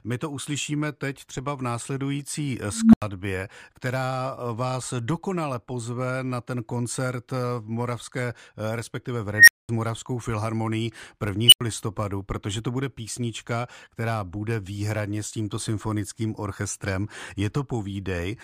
my to uslyšíme teď třeba v následující eh, skladbě, která vás dokonale pozve na ten koncert v Moravské, respektive v Moravskou filharmonií 1. listopadu, protože to bude písnička, která bude výhradně s tímto symfonickým orchestrem. Je to povídej